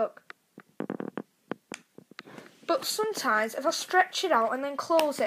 Look. But sometimes, if I stretch it out and then close it